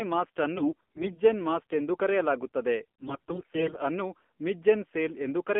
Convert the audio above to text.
mast ಅನ್ನು mizzen mast ಎಂದು ಕರೆಯಲಾಗುತ್ತದೆ ಮತ್ತು ಸೇಲ್ ಅನ್ನು ಮಿಜ್ಜೆನ್ ಸೇಲ್ ಎಂದು